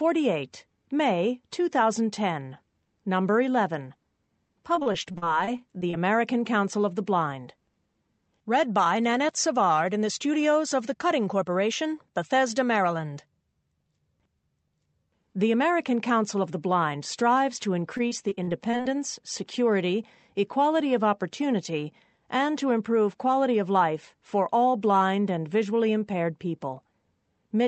48, May 2010, Number 11. Published by the American Council of the Blind. Read by Nanette Savard in the studios of the Cutting Corporation, Bethesda, Maryland. The American Council of the Blind strives to increase the independence, security, equality of opportunity, and to improve quality of life for all blind and visually impaired people.